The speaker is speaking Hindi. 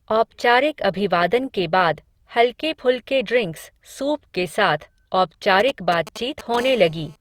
औपचारिक अभिवादन के बाद, हल्के फुल्के ड्रिंक्स, सूप के साथ, औपचारिक बातचीत होने लगी